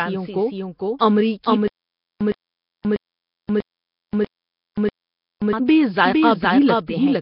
فرانسیسیوں کو امریکی بے ذائقہ بھی لگتے ہیں۔